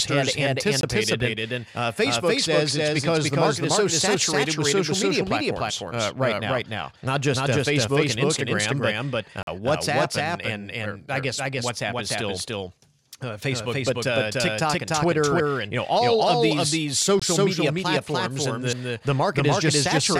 investors had anticipated. And uh, Facebook says it's because the market is so saturated with social media platforms uh, right now, not just Facebook and Instagram, but WhatsApp and and I guess WhatsApp is still uh, Facebook, but uh, TikTok and Twitter, and you know all of these social media platforms, and the the market is just saturated